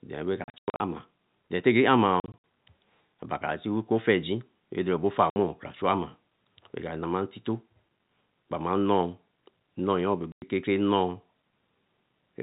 then ra ga chu ama. Teki ama, aba kra see oku ofiegin obofa yor ka chu ama, ka namu tito, bama nnoo, nnoo yen babae kere kere nnoo, ra